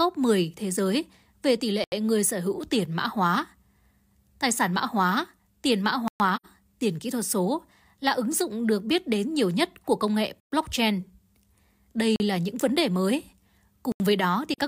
top 10 thế giới về tỷ lệ người sở hữu tiền mã hóa. Tài sản mã hóa, tiền mã hóa, tiền kỹ thuật số – là ứng dụng được biết đến nhiều nhất của công nghệ blockchain. Đây là những vấn đề mới. Cùng với đó thì các